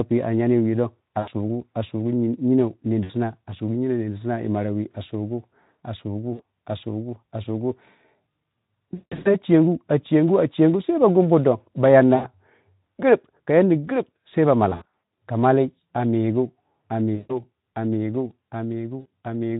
a pwii yanniyou wii don a su gu a sugu yinno nemdi sinna yii ma rauwii a sugu a sugu a sugu nendi sinna a chiyangu a chiyangu sai ba gum buri don ba yanna grip ka yanna grip sai ba malle ka malli a migu a migu a migu migu